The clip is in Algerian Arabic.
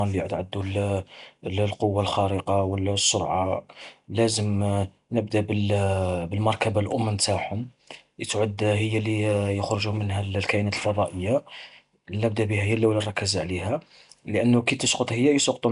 اللي يعود عدو القوة الخارقة، والسرعة. لازم نبدا بالمركبة الأم نتاعهم، اللي تعود هي اللي يخرجو منها الكائنة الفضائية، نبدأ بيها هي اللولة نركز عليها، لأنو كي تسقط هي، يسقطو